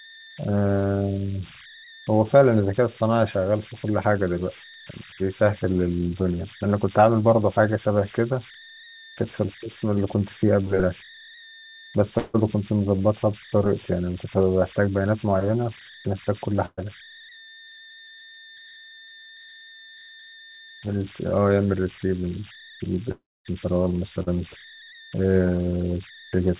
آه هو فعلا الذكاء الصناعي شغال في كل حاجة دلوقتي بيسهل الدنيا أنا كنت عامل برضه حاجة شبه كده كانت في القسم اللي كنت فيه قبل ده بس برضه كنت مظبطها بطريقتي يعني كنت بحتاج بيانات معينة محتاج كل حاجة ال- اه يعمل ريتريف يجيب السنترال مثلا آه، تيجت